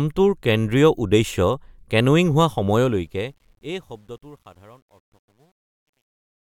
কামটোৰ কেন্দ্ৰীয় উদ্দেশ্য কেনোয়িং হোৱা সময়লৈকে এই শব্দটোৰ সাধাৰণ অৰ্থসমূহ সীমিত।